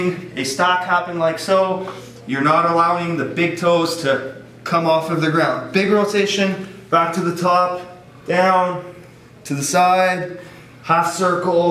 letting a stock happen like so. You're not allowing the big toes to come off of the ground. Big rotation, back to the top, down, to the side, half circle,